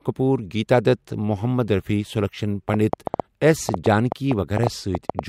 Kapoor, Geeta Dutt, Mohammed Rafi, Sulakshana Pandit, S Janaki وغیرہ ہَس سۭتۍ